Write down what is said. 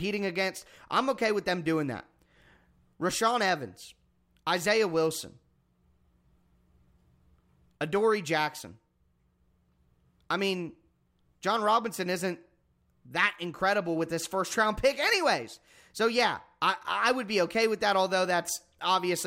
competing against, I'm okay with them doing that. Rashaan Evans, Isaiah Wilson, Adoree Jackson. I mean, Jon Robinson isn't that incredible with this first round pick anyways. So yeah, I, I would be okay with that, although that's obviously